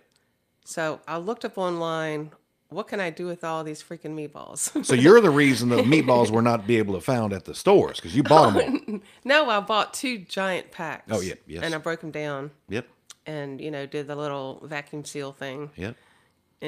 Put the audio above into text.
So I looked up online what can I do with all these freaking meatballs? so you're the reason the meatballs were not be able to found at the stores because you bought them all. No, I bought two giant packs. Oh yeah, yes. And I broke them down. Yep. And you know did the little vacuum seal thing. Yep.